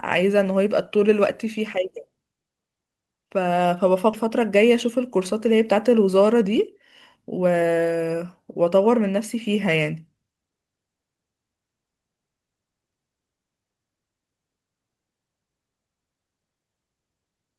عايزه ان هو يبقى طول الوقت فيه حاجه ف... فبفكر الفترة الجاية اشوف الكورسات اللي هي بتاعة الوزارة دي و... واطور من نفسي فيها يعني